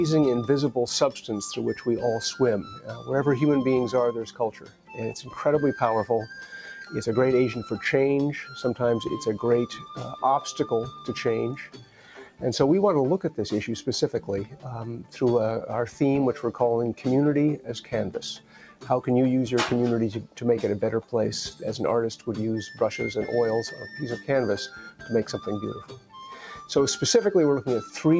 invisible substance through which we all swim. Uh, wherever human beings are, there's culture, and it's incredibly powerful. It's a great agent for change. Sometimes it's a great uh, obstacle to change. And so we want to look at this issue specifically um, through uh, our theme, which we're calling Community as Canvas. How can you use your community to, to make it a better place as an artist would use brushes and oils on a piece of canvas to make something beautiful? So specifically, we're looking at three